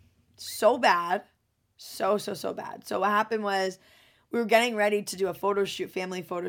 So bad. So so so bad. So what happened was we were getting ready to do a photo shoot, family photo